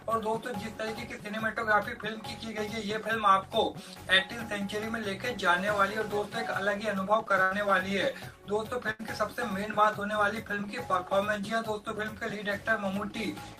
और दोस्तों जिस तरीके की सिनेमाटोग्राफी फिल्म की की गई है ये फिल्म आपको एटीन सेंचुरी में लेकर जाने वाली है और दोस्तों एक अलग ही अनुभव कराने वाली है दोस्तों फिल्म की सबसे मेन बात होने वाली फिल्म की परफॉर्मेंस जी हाँ, दोस्तों फिल्म के लीड एक्टर ममूटी